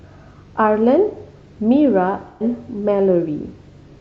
Arland Mira and Malorie